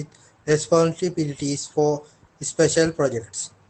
responsibility for special projects.